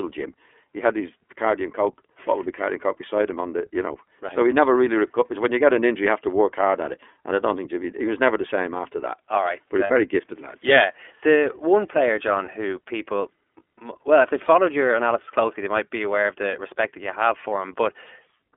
gym, he had his Bacardi and Coke bottle of Bacardi and Coke beside him on the you know. Right. So he never really recovered. When you get an injury, you have to work hard at it, and I don't think Jimmy, he was never the same after that. All right, but a uh, very gifted lad. Yeah. yeah, the one player John who people. Well, if they followed your analysis closely, they might be aware of the respect that you have for him. But